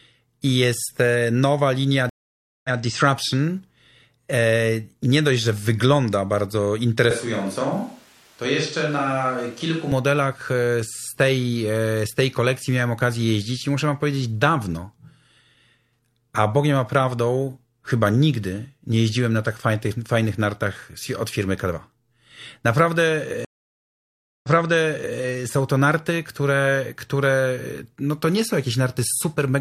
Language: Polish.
i jest e, nowa linia Disruption. E, nie dość, że wygląda bardzo interesująco, to jeszcze na kilku modelach e, z tej, z tej kolekcji miałem okazję jeździć i muszę wam powiedzieć dawno, a Bogiem a prawdą chyba nigdy nie jeździłem na tak fajnych, fajnych nartach od firmy K2. Naprawdę e, są to narty, które, które no to nie są jakieś narty super mega